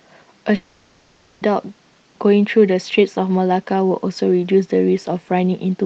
A without going through the straits of Malacca would also reduce the risk of running into